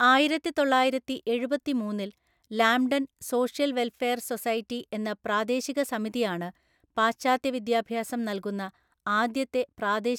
ആയിരത്തിതൊള്ളായിരത്തിഎഴുപത്തിമൂന്നിൽ Lamdon social welfare society എന്ന പ്രാദേശികസമിതിയാണ് പാശ്ചാത്യ വിദ്യാഭ്യാസം നൽകുന്ന ആദ്യത്തെ